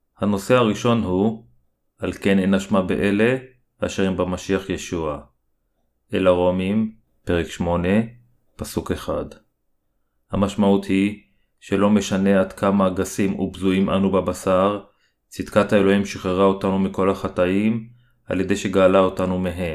הנושא הראשון הוא על כן אין אשמה באלה אשר הם במשיח ישוע. אל הרומים, פרק 8, פסוק אחד. המשמעות היא שלא משנה עד כמה גסים ובזויים אנו בבשר, צדקת האלוהים שחררה אותנו מכל החטאים על ידי שגאלה אותנו מהם.